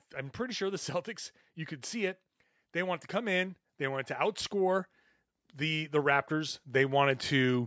I'm pretty sure the Celtics, you could see it. They wanted to come in, they wanted to outscore the the Raptors. They wanted to